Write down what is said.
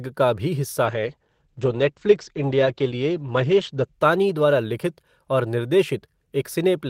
का भी हिस्सा हैं, जो नेटफ़्लिक्स इंडिया के लिए महेश दत्तानी द्वारा लिखित और निर्देशित एक सिने प्ले